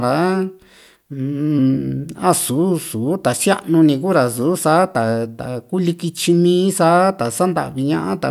a uumm a´su su ta sianuni kura su´sa ta ta kuu likityi mii saa ta santavi ñá´a ta